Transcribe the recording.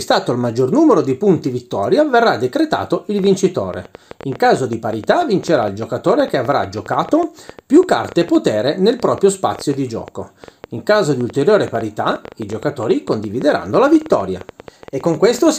conquistato il maggior numero di punti vittoria verrà decretato il vincitore. In caso di parità vincerà il giocatore che avrà giocato più carte potere nel proprio spazio di gioco. In caso di ulteriore parità, i giocatori condivideranno la vittoria. E con questo